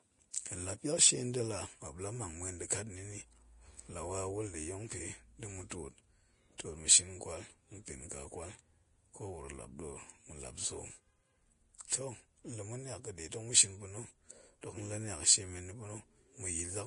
hen la piak she nda̱la muap la̱ mang da̱ kat ni ni ni wawul ma̱ tuot ma̱ shin kwali, ni dok din la niang ga̱ she men ni pa̱ng, ma̱ nde